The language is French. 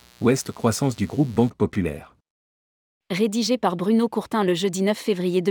Ouest Croissance du groupe Banque Populaire rédigé par Bruno Courtin le jeudi 9 février